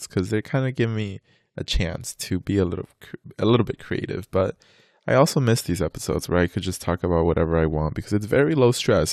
because they kind of give me a chance to be a little a little bit creative, but I also miss these episodes where I could just talk about whatever I want because it's very low stress.